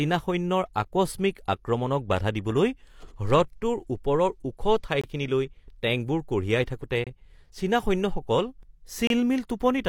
চীনা সৈন্যৰ আকস্মিক আক্ৰমণক বাধা দিবলৈ হ্ৰদটোৰ ওপৰৰ ওখ ঠাইখিনিলৈ টেংকবোৰ কঢ়িয়াই থাকোতে চীনা সৈন্য়সকল চিলমিল টোপনিত